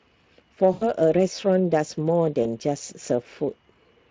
for A restaurant does more than just serve food